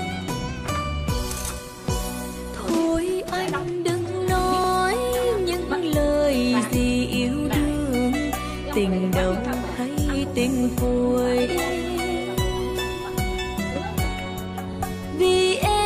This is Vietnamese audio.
thôi anh đừng nói những lời gì yêu đương tình đầu hay tình vui